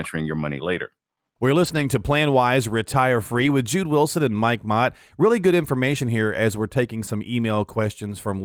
transferring your money later? We're listening to Plan Wise Retire Free with Jude Wilson and Mike Mott. Really good information here as we're taking some email questions from